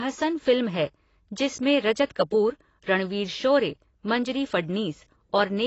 प्रहसन फ़िल्म है जिसमें रजत कपूर, रणवीर शोरे, मंजरी फडनीस और